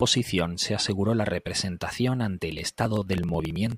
posición se aseguró la representación ante el Estado del movimiento